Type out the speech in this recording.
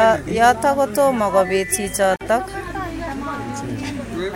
yotok kotomo kobit chichotok.